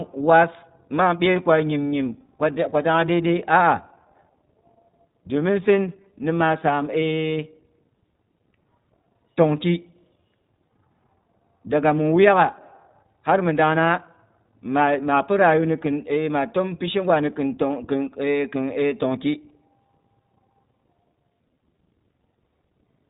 was mang byer ko nyim, nyim ko dangha dai dei a'a domin sin nima saam tongki, daga min wuyaagha har mi dangnangha ma pi rayuwa ni kin ma tom pishe gwa kin tongki,